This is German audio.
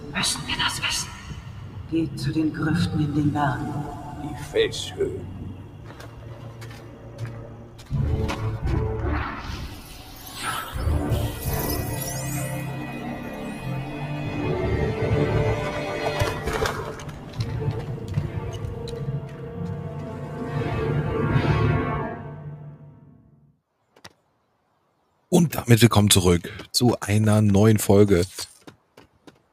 müssen wir das wissen. Geht zu den Grüften in den Bergen. Die Felshöhen. Und damit willkommen zurück zu einer neuen Folge.